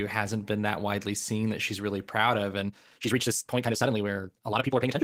hasn't been that widely seen that she's really proud of. And she's reached this point kind of suddenly where a lot of people are paying attention